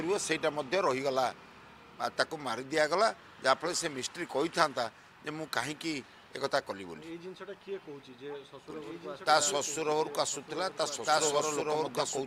କରିବ ସେଇଟା ମଧ୍ୟ ରହିଗଲା ତାକୁ ମାରି ଦିଆଗଲା ଯାହାଫଳରେ ସେ ମିଷ୍ଟ୍ରି କହିଥାନ୍ତା ଯେ ମୁଁ କାହିଁକି ଏକଥା କଲି ବୋଲି ତା ଶ୍ୱଶୁର ଘରକୁ ଆସୁଥିଲା ତା ଶ୍ୱଶୁର ଘର ଲୋକ ମଧ୍ୟ